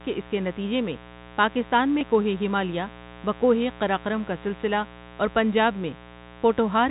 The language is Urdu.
کہ اس کے نتیجہ میں پاکستان میں کوہ ہمالیہ و کوہ قراقرم کا سلسلہ اور پنجاب میں پوٹھوہار